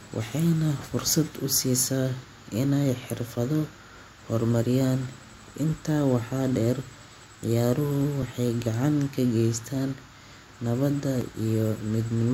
waxayna fursad u siisaa inay xirfado horumariyaan. Intaa waxaa dheer, ciyaaruhu waxay gacan ka geystaan nabadda iyo midnimada